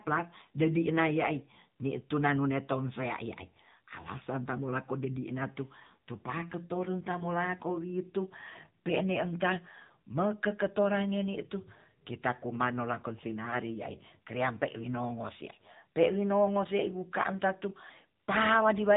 taplak dedinai ya'i ni tunanune tonsean iya'ai alasan tamulakode di na tu tu pake toreng tamo larko witu pe'ne entah mekeketorang ngeni tu kita koman lolakon sinari iya'i lkreampe winongos, pe winongos sewuka'anta tu pawadi-wadi